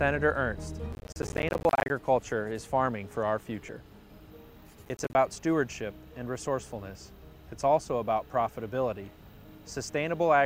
Senator Ernst, sustainable agriculture is farming for our future. It's about stewardship and resourcefulness. It's also about profitability. Sustainable